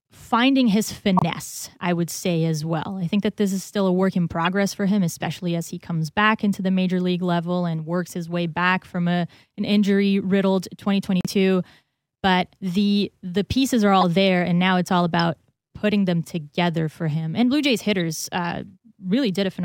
finding his finesse, I would say as well. I think that this is still a work in progress for him, especially as he comes back into the major league level and works his way back from a an injury riddled 2022. But the the pieces are all there, and now it's all about putting them together for him. And Blue Jays hitters uh, really did a